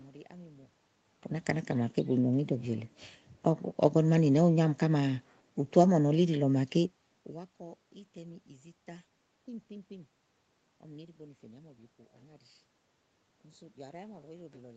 màaɖu ɖí mò náka náka màa bu nyomi íɖòbi èle ɔ̀gɔ̀nì màa nìnɛ̀ ówò nyo ámi ká maa, ù tu ámɔ̀nɔ li íɖì lɔ màaké wàá kɔ ítɛmi ìzitã kpíìm kpíìm kpíìm ɔmi nì íɖigbo nì fènìà ámòbi ku úni sú bìà bù ɖàa yá ámɔ̀lɔ íɖòbi lɔ